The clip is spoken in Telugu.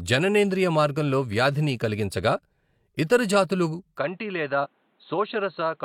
జననేంద్రియ మార్గంలో వ్యాధిని కలిగించగా, ఇతర జాతులు కంటి లేదా శోషరస